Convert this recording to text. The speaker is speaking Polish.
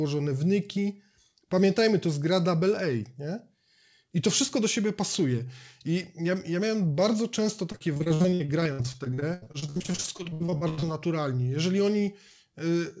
rozłożone wnyki. Pamiętajmy, to jest gra double A, nie? I to wszystko do siebie pasuje. I ja, ja, miałem bardzo często takie wrażenie, grając w tę grę, że tam się wszystko odbywa bardzo naturalnie. Jeżeli oni Y,